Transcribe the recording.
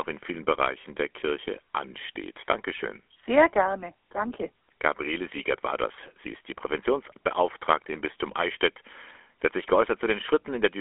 noch in vielen Bereichen der Kirche ansteht. Dankeschön. Sehr gerne, danke. Gabriele Siegert war das. Sie ist die Präventionsbeauftragte im Bistum Eichstätt. Sie hat sich geäußert zu den Schritten in der